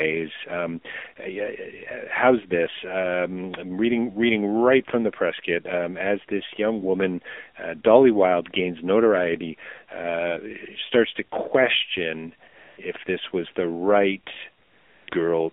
ways. Um, uh, uh, how's this? Um, I'm reading reading right from the press kit. Um, as this young woman, Dolly Wilde, gains notoriety, starts to question if this was the right girl